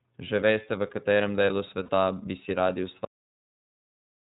Že veste, v katerem delu sveta bi si radi ustvarili